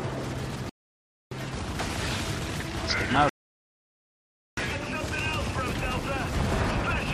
out. Oh,